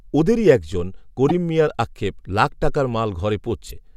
ওঁদেরই এক জন, করিম মিঞার আক্ষেপ, লাখ টাকার মাল ঘরে পচছে